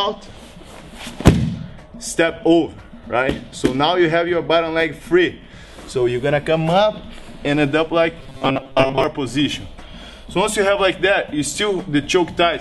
out, step over, right? So now you have your bottom leg free. So you're gonna come up and end up like on armbar position. So once you have like that, you still the choke tight